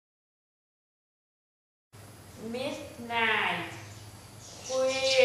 Midnight.